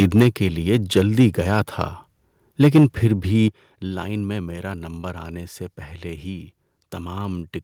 خریدنے کے لیے جلدی گیا تھا لیکن پھر بھی لائن میں میرا نمبر آنے سے پہلے ہی تمام